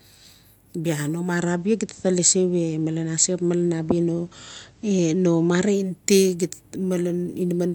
bia no mara bia gita lasi we bia malan ase xap malan no mara gen ti malan inaman